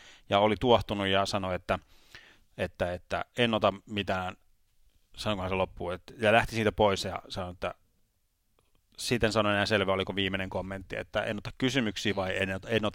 Ja oli tuohtunut ja sanoi, että, että, että en ota mitään, sanokohan se loppuun, että, ja lähti siitä pois ja sanoi, että sitten sanoin enää selvä, oliko viimeinen kommentti, että en ota kysymyksiä vai en, en ota